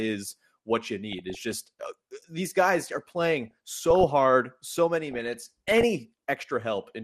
is what you need is just uh, these guys are playing so hard, so many minutes. Any extra help in